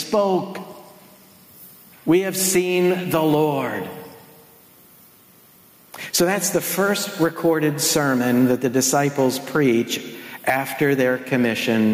spoke, We have seen the Lord. So that's the first recorded sermon that the disciples preach after their commission